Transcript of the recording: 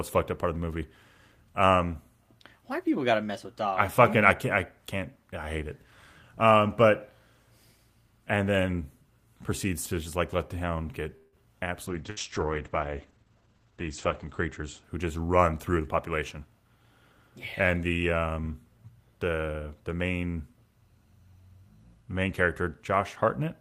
most fucked up part of the movie. Um, Why people got to mess with dogs? I fucking I can't I can't I hate it. Um, but and then proceeds to just like let the hound get absolutely destroyed by these fucking creatures who just run through the population. Yeah. And the um, the the main main character Josh Hartnett,